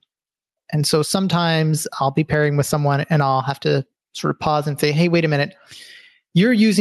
And so sometimes I'll be pairing with someone and I'll have to sort of pause and say, "Hey, wait a minute. You're using